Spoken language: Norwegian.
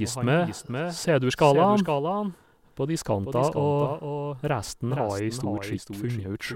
Og han viste meg C-dur-skalaen på diskanter, og resten har jeg stort sett